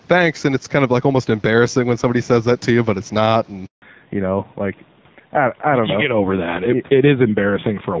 thanks. And it's kind of like almost embarrassing when somebody says that to you, but it's not. And, you know, like, I, I don't know. You get over that. It, it is embarrassing for a